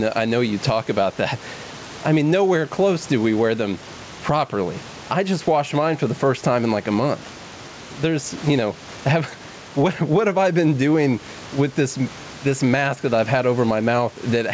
know, I know you talk about that. I mean, nowhere close do we wear them properly. I just washed mine for the first time in like a month. There's, you know, have what what have I been doing with this this mask that I've had over my mouth that